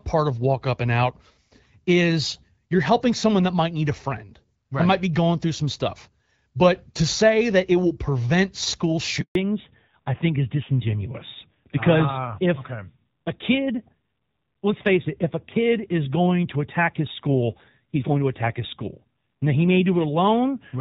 part of walk up and out is you're helping someone that might need a friend. Right. Or might be going through some stuff. But to say that it will prevent school shootings, I think is disingenuous. Because ah, if okay. a kid, let's face it, if a kid is going to attack his school, he's going to attack his school. Now he may do it alone.